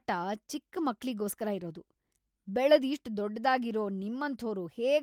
ಆಟ ಚಿಕ್ಕ ಮಕ್ಳಿಗೋಸ್ಕರ ಇರೋದು. ಬೆಳ್ದ್‌ ಇಷ್ಟ್‌ ದೊಡ್ಡೋರಾಗಿರೋ ನಿಮ್ಮಂಥೋರು